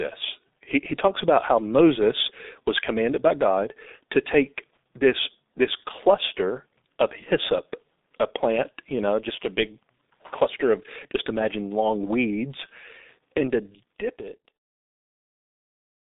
this. He, he talks about how Moses was commanded by God to take this, this cluster of hyssop, a plant, you know, just a big cluster of just imagine long weeds, and to dip it in a basin of blood.